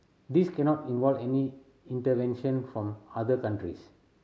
this cannot involve any intervention from other countries